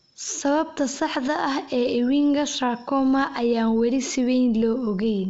Sababta saxda ah ee Ewinga sarcoma ayaan weli si weyn loo ogeyn.